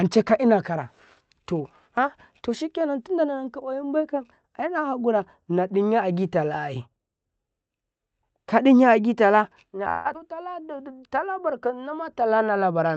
ancefa inakara ato atoseke namba tinda nanaka ƙwayin bai innahaƙura naɗin agi talaye kaɗanya agi tala na atotola tala barhimam tala la barana